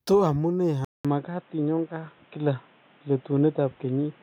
toa amune anan magat inyo kaa kila letuunet ab kenyit